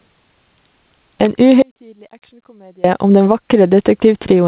En uhøytidelig om den vakre detektivtrioen.